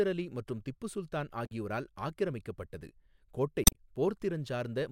அலி மற்றும் திப்பு சுல்தான் ஆகியோரால் ஆக்கிரமிக்கப்பட்டது, கோட்டை போர்த்திறஞ்சார்ந்த